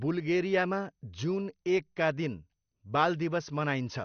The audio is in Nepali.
बुल्गेरियामा जुन एकका दिन बाल दिवस मनाइन्छ।